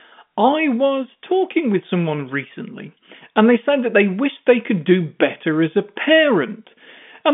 I was talking with someone recently, and they said that they wished they could do better as a parent. And